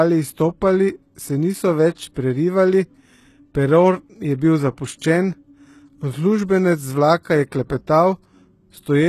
ali izstopali se niso več prerivali, peron je bil zapuščen, uslužbenec z vlaka je klepetal, stoječ